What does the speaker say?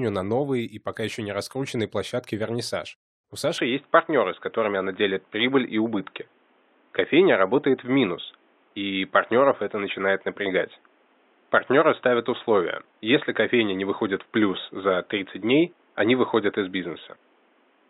на новой и пока еще не раскрученной площадке «Вернисаж». У Саши есть партнеры, с которыми она делит прибыль и убытки. Кофейня работает в минус, и партнеров это начинает напрягать. Партнеры ставят условия. Если кофейня не выходит в плюс за 30 дней, они выходят из бизнеса.